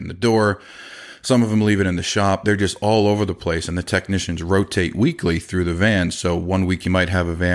in the door, some of them leave it in the shop. They're just all over the place, and the technicians rotate weekly through the van. So one week you might have a van